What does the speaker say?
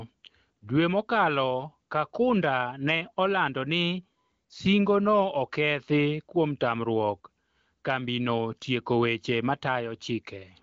dwe mokalo Kakunda ne olando ni singo no okethi kuom tamruok kambina tieko weche matayo chike